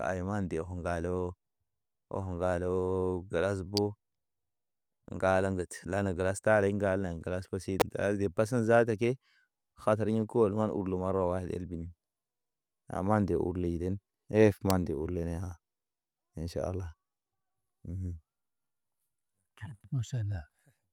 ayman nde huŋga lo. Hɔg ŋgaalo gelas bu, ŋgale ŋget la ne gelas taren ŋgal ne gelas, osit dazi paseŋ zaata ke. Khatar ḭ kool man urlo marwayd el bini aman nde urleyden, kumade urle neya. In ʃala, maʃa ala